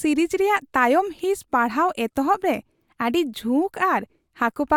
ᱥᱤᱨᱤᱡ ᱨᱮᱭᱟᱜ ᱛᱟᱭᱚᱢ ᱦᱤᱸᱥ ᱯᱟᱲᱦᱟᱣ ᱮᱛᱚᱦᱚᱯ ᱨᱮ ᱟᱹᱰᱤ ᱡᱷᱩᱠ ᱟᱨ ᱦᱟᱠᱚᱯᱟᱠᱚ